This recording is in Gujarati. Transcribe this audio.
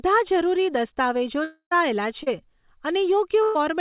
બધા જરૂરી દસ્તાવેજો જોડાયેલા છે અને યોગ્ય